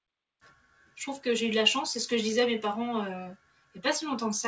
trouve que j'ai eu de la chance, c'est ce que je disais à mes parents euh, il n'y a pas si longtemps que